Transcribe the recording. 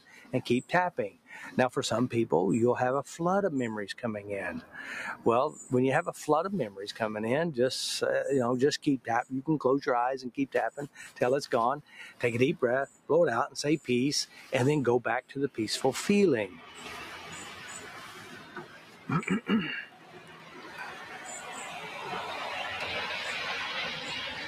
and keep tapping now for some people you'll have a flood of memories coming in well when you have a flood of memories coming in just uh, you know just keep tapping you can close your eyes and keep tapping till it's gone take a deep breath blow it out and say peace and then go back to the peaceful feeling